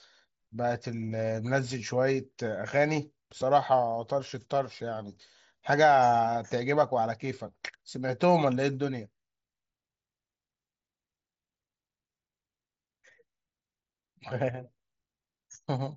بقت ال- منزل شويه آه، اغاني بصراحه طرش الطرش يعني حاجه تعجبك وعلى كيفك سمعتهم ولا ايه الدنيا